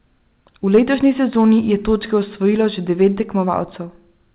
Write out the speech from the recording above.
V letošnji sezoni je točke osvojilo že devet tekmovalcev.